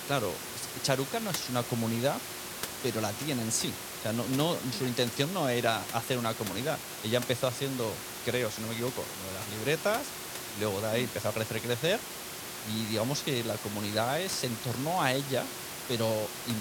claro, Charuca no es una comunidad, pero la tiene en sí. O sea, no, su intención no era hacer una comunidad. Ella empezó haciendo, creo, si no me equivoco, lo de las libretas, y luego de ahí empezó a crecer, y crecer, y digamos que la comunidad se en a ella, pero